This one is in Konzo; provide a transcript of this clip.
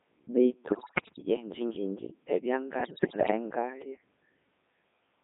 beithu yangye ngi'ngye ebyakanza naye ingalhya